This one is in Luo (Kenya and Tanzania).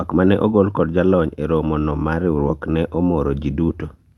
mane ogol kod jalony e romo no mar riwruok ne omoro jii duto